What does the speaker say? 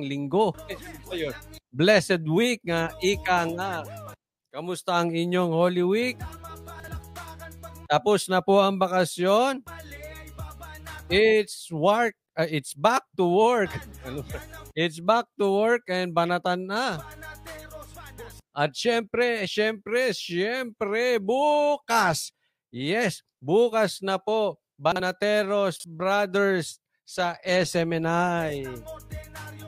linggo? Blessed week nga, ika nga. Kamusta ang inyong Holy Week? Tapos na po ang bakasyon. It's work. Uh, it's back to work. It's back to work and banatan na. At syempre, syempre, syempre, bukas. Yes, bukas na po Banateros Brothers sa SMNI.